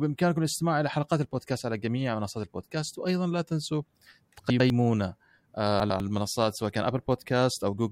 وبامكانكم الاستماع الى حلقات البودكاست على جميع منصات البودكاست وايضا لا تنسوا تقيمونا آه، على المنصات سواء كان ابل بودكاست او جوجل